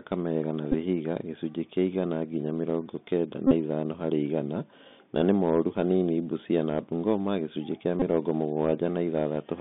Kakamega na Vihiga ( gĩcunjĩ kĩa igana nginya mĩrongo kenda na ithano harĩ igana), na nĩ moru hanini Busia na Bungoma (gĩcunjĩ kĩa mĩrongo mũgwanja na ithathatũ